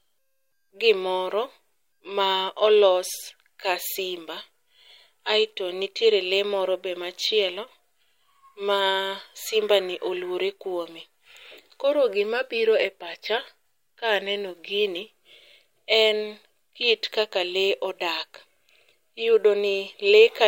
gimoro ma olos ka simba. Aeto nitiere lee moro be machielo ma simba ni oluore kuome. Koro gima biro e pacha kaneno gini en kit kaka lee odak. Iyudo ni lee ka